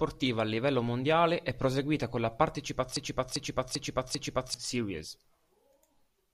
sportiva a livello mondiale è proseguita con la partecipazione Series".